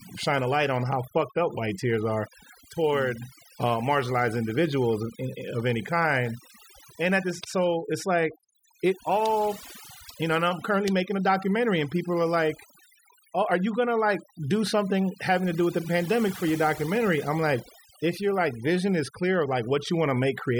shine a light on how fucked up white tears are toward mm-hmm. uh, marginalized individuals of, of any kind. And at this, so it's like it all, you know. And I'm currently making a documentary, and people are like, oh, are you gonna like do something having to do with the pandemic for your documentary? I'm like, if your like vision is clear of like what you want to make